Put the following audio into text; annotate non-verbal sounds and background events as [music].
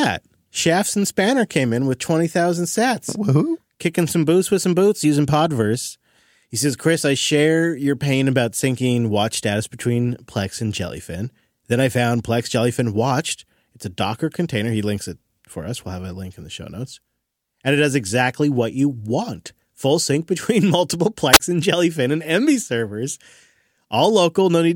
that. Shafts and Spanner came in with 20,000 sats. Woohoo. Kicking some boots with some boots using Podverse. He says, Chris, I share your pain about syncing watch status between Plex and Jellyfin. Then I found Plex Jellyfin Watched. It's a Docker container. He links it for us. We'll have a link in the show notes. And it does exactly what you want full sync between [laughs] multiple Plex and Jellyfin and Emby servers. All local, no need